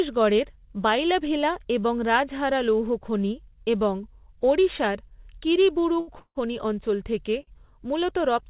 ছত্তিশগড়ের বাইলাভিলা এবং রাজহারা লৌহখনি এবং ওড়িশার কিরিবুরু খনি অঞ্চল থেকে মূলত